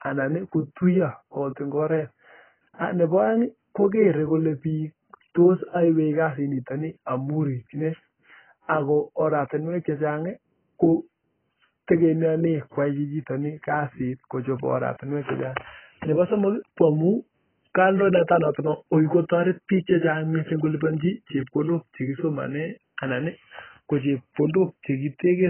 nebo aeng ii kokere bik kole ae kasit chichitok akolibanii chepkondok